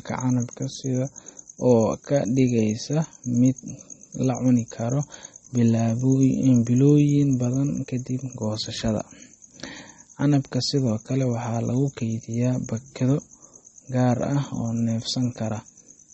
canabka oo ka dhigaysa mid la cuni karo bilooyin badan kadib goosashada. Canabka sidoo kale waxaa lagu kaydiyaa baakado gaar ah oo neefsan kara,